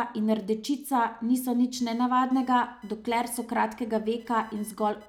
in rdečica niso nič nenavadnega, dokler so kratkega veka in zgolj